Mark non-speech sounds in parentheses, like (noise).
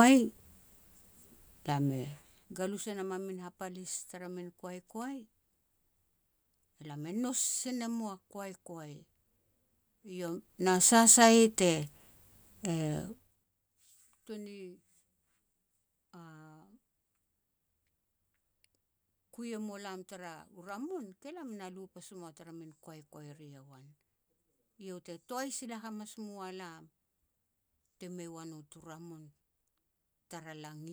lam e galus e nam a min hapalis tara min koaikoai, lam e nous si ne mua koaikoai, e nou. Na sa sai te a (hesitation) tuan ni (hesitation) kui e mulam tara u ramun, ke lam na lu pasi mua tara min koaikoai ri yowan. Eiau te toai sila hamas mua lam, te mei ua nu tu ramun tara langij.